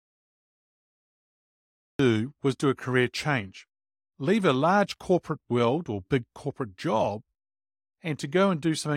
surfing. do was do a career change, leave a large corporate world or big corporate job, and to go and do something